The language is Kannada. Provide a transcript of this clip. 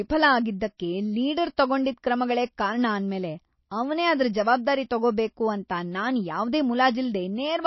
ವಿಫಲ ಆಗಿದ್ದಕ್ಕೆ ಲೀಡರ್‌ ತಗೊಂಡಿದ್‌ ಕ್ರಮಗಳೇ ಕಾರಣ ಅಂದ್ಮೇಲೆ ಅವ್ನೇ ಅದ್ರ ಜವಾಬ್ದಾರಿ ತಗೋಬೇಕು ಅಂತ ನಾನ್ ಯಾವ್ದೇ ಮುಲಾಜಿಲ್ದೇ ನೇರ್ವಾಗ್